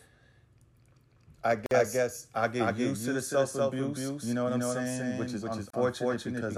I guess I get used to the self abuse, you know what I'm saying? Which is unfortunate because